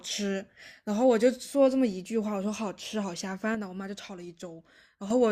吃，然后我就说这么一句话，我说好吃好下饭的，我妈就炒了一周。然后我